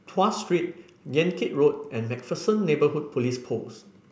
Tuas Street Yan Kit Road and MacPherson Neighbourhood Police Post